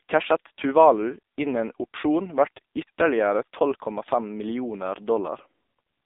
cashet Tuvalu inn en opsjon verdt ytterligere 12,5 millioner dollar.